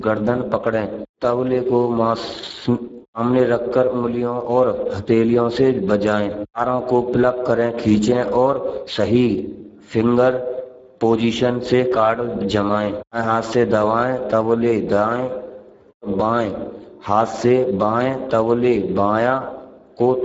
गर्दन पकड़ें। तबले को मास सामने रख कर उंगलियों और हथेलियों से बजाये। तारों को प्लग करे खींचे और सही फिंगर पोजीशन से कार्ड जमाये बाएं हाथ से दबाये टबले दाएं बाएं हाथ से बायां टबले बाया को